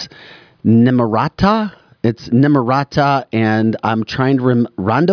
Nimarata. It's Nimarata, and I'm trying to rem- Rendezvous,